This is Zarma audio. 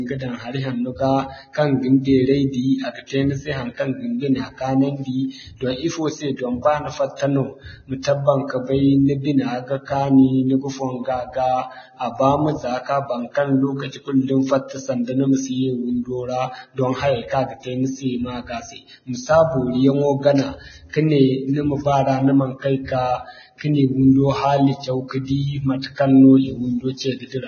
ɲga daŋ hari hanno ga kaŋ ga ni beeray di a ga te ni se haŋkaŋ ga ni bina kaanandi. Doŋ ifo se doŋ ba ni fatta no ni tabbat ka bay ni bina ga kaani, ni ga foŋga ga a ba ma zaaka baŋkaŋ lokaci kulu da ni fatta sanda ni ma si ye wundo ra doŋ hayay kaŋ a ga te ni se maa ga se. Ma si a boori yaŋo gana ka ne ni ma baara ni man kay ka, kani wundo haali caw ka di matekaŋ no i wundo cee ga dira